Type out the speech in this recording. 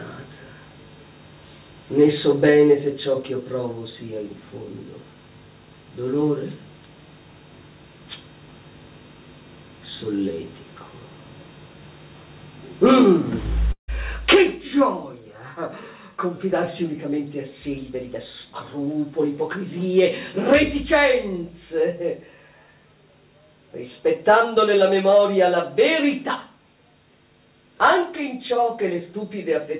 Ne so bene se ciò che io provo sia in fondo dolore solletico. Mm, che gioia! confidarsi unicamente a sé liberi da scrupoli, ipocrisie, reticenze, rispettando nella memoria la verità, anche in ciò che le stupide